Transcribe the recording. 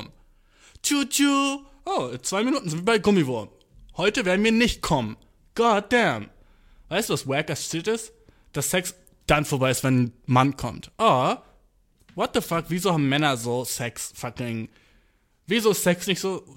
Tschu, tschu. Oh, zwei Minuten sind wir bei Gummiwurm. Heute werden wir nicht kommen. God damn. Weißt du, was wacker Shit ist? Dass Sex dann vorbei ist, wenn ein Mann kommt. Oh, what the fuck, wieso haben Männer so Sex fucking. Wieso ist Sex nicht so.